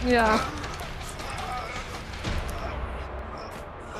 ja.